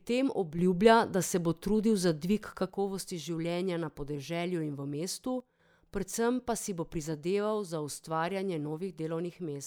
tem obljublja, da se bo trudil za dvig kakovosti življenja na podeželju in v mestu, predvsem pa si bo prizadeval za ustvarjanje novih delovnih